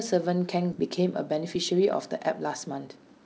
servant Ken became A beneficiary of the app last month